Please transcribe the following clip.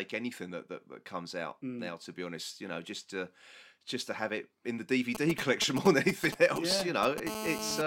take anything that that, that comes out mm. now. To be honest, you know, just to just to have it in the DVD collection more than anything else. Yeah. You know, it, it's mm.